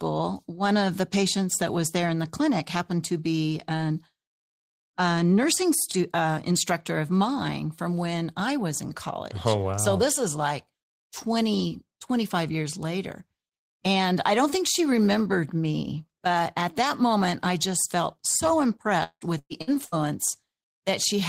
school, one of the patients that was there in the clinic happened to be an a nursing stu- uh, instructor of mine from when I was in college. Oh, wow. So this is like 20, 25 years later. And I don't think she remembered me, but at that moment, I just felt so impressed with the influence that she